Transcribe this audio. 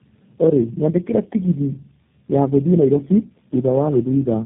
Olly, nyandĩkĩre tegithĨ ya gũthiĩ Nairobi thutha wa nuthu ithaa